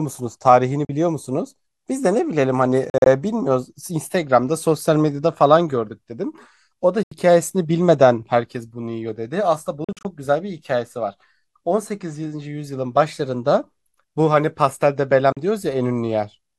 musunuz? Tarihini biliyor musunuz? Biz de ne bilelim hani e, bilmiyoruz. Instagram'da, sosyal medyada falan gördük dedim. O da hikayesini bilmeden herkes bunu yiyor dedi. Aslında bunun çok güzel bir hikayesi var. 18. yüzyılın başlarında bu hani pastel de Belem diyoruz ya en ünlü yer.